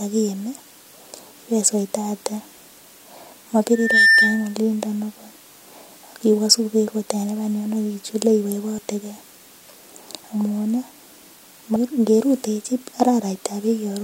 kiemi ibesoitate mobirin ropta en olindo okot ak iwosu beek ot en taban yon ak ichule iboiboitegee amun ih ngerutechi araraitab beek yon